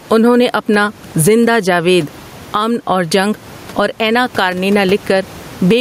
انہوں نے اپنا زندہ جاوید امن اور جنگ اور اینا کارینینا لکھ کر بے